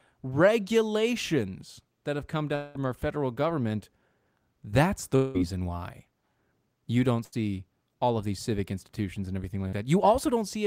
regulations that have come down from our federal government. That's the reason why you don't see all of these civic institutions and everything like that. You also don't see